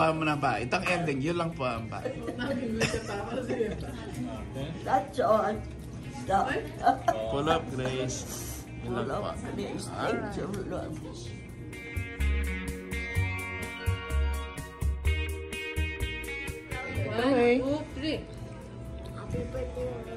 ang manaba. Itang ending, yun lang po ang ba. That's all. Stop. Pull up, Grace. Pull up, Grace. Thank you, Lord. Bye. One, two, three. Happy